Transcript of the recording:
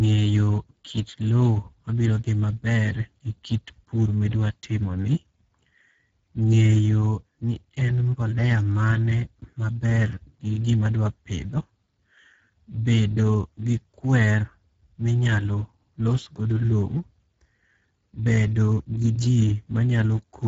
Ng'eyo kit lowo mabiro dhi maber gi kit pur ma idwa timoni. Ng'eyo ni en mbolea mane maber gi gima idwa pidho. Bedo gi kwer minyalo los godo lowo. Bedo gi ji manyalo